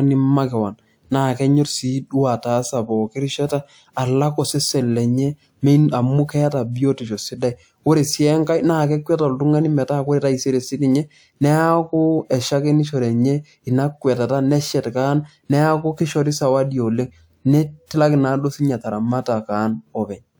makewon naa kenyor sii duoo ataasa pooki rishata alak osesen lenye amukeeta biotisho sidai . Ore sii enkae naa kekwet oltungani metaa ore taisere enye neaku eshakinishore enye ina kwetata , neshet kewon , niaku kishhori sawadi oleng.